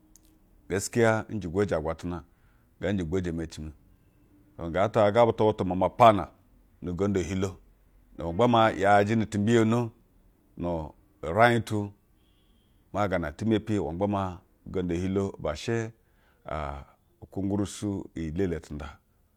Geskiya njɛ gwoje agwatana, ngaa njɛ gwoje emeci mi. Nu gaa ta ga bụtụ bụtụ mama pana nu ugondu ehilo nu gba maa i zhajɛ nu ti mbiyono nu uraig tu maa gaa na eti mepi magba maa ugonu ehilo ubwa shɛ aa kwungwunrusu iyi elele a tɛnda